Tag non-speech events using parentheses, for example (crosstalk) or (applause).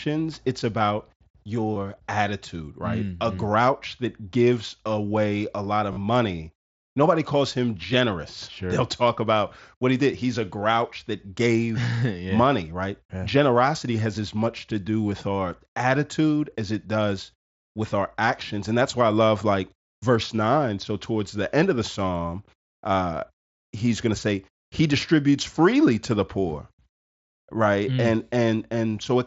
actions, it's about your attitude, right? Mm-hmm. A grouch that gives away a lot of money. Nobody calls him generous. Sure. They'll talk about what he did. He's a grouch that gave (laughs) yeah. money, right? Yeah. Generosity has as much to do with our attitude as it does with our actions. And that's why I love like verse nine. So towards the end of the psalm, uh, he's going to say, he distributes freely to the poor right mm. and and and so it